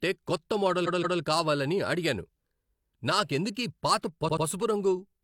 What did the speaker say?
కొత్త మోడల్ కావాలని అడిగాను. నాకెందుకీ పాత పసుపు రంగు